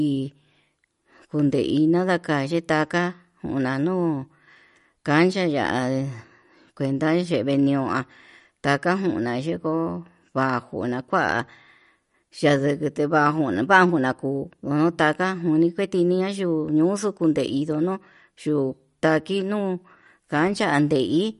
kuu kuina ndakaye taka una nuu cancha ya'a kuenta yee veño'a ndakanguna yeko'o va'a kuna'a kua yendekete va'a nguna kuu uun taka uni kuia ñuxuu kundei indono yuu taki nuu ndancha nde'í.